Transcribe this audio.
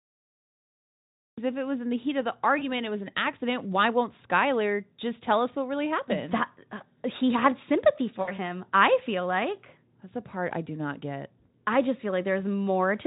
because if it was in the heat of the argument, it was an accident. Why won't Skyler just tell us what really happened? That uh, he had sympathy for him. I feel like that's a part I do not get. I just feel like there's more to